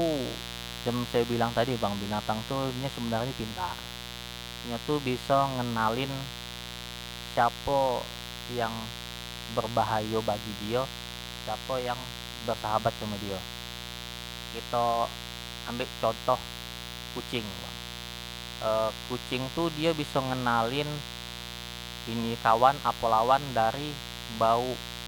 cem sayo bilang tadi bang binatang tu nyo sebanrnyo pintar, nyo tu biso ngenalin siapo yang berbahayo bagi dio, siapo yang bersahabat samo dio, kito ambek contoh kucing, kucing tu dio bisa ngenalin ini kawan apo lawan dari bauk